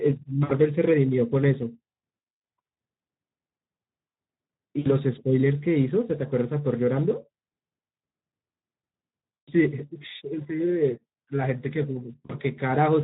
eh, Marvel se redimió con eso. Y los spoilers que hizo, ¿se te acuerdas a Thor llorando? Sí, sí, la gente que, porque carajos